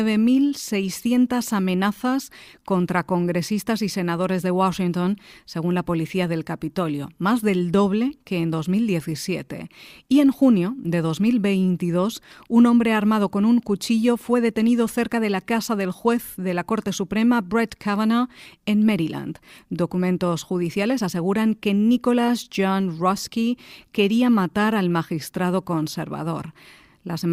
9.600 amenazas contra congresistas y senadores de Washington, según la policía del Capitolio, más del doble que en 2017. Y en junio de 2022, un hombre armado con un cuchillo fue detenido cerca de la casa del juez de la Corte Suprema, Brett Kavanaugh, en Maryland. Documentos judiciales aseguran que Nicholas John Roski quería matar al magistrado conservador. La